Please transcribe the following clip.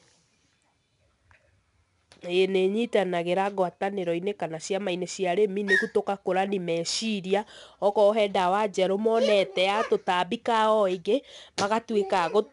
Ĩĩ nĩ nyitanagĩra ngwatanĩro-inĩ kana ciama-inĩ cia arĩmi, nĩguo tũgakũrani meciria, okorwo he ndawa njerũ monete ya tũtambi kana o ĩngĩ magatũika a